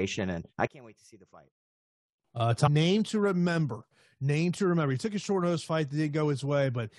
and I can't wait to see the fight. Uh, Tom name to remember name to remember. He took a short nose fight that did not go his way, but